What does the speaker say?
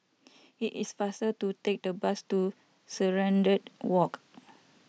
it is faster to take the bus to Serenade Walk